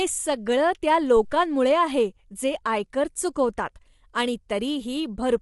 सगळं त्या लोकांमुळं आहे जे आयकर चुकवतात आणि तरीही भरपूर